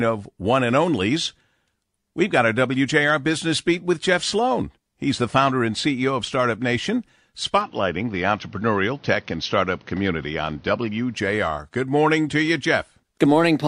of one and onlys, we've got our WJR Business Beat with Jeff Sloan. He's the founder and CEO of Startup Nation, spotlighting the entrepreneurial tech and startup community on WJR. Good morning to you, Jeff. Good morning,